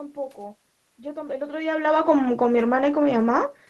tampoco. Yo tam- el otro día hablaba con, con mi hermana y con mi mamá,